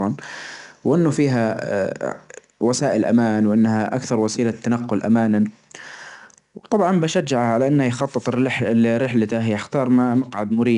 وأنه فيها وسائل أمان وأنها أكثر وسيلة تنقل أماناً، وطبعا بشجعه على أنه يخطط لرح-لرحلته يختار مقعد مريح